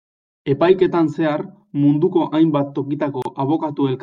Epaiketan zehar, munduko hainbat tokitako abokatu-elkarteek